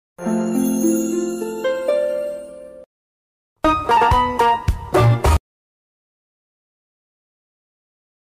Thank you.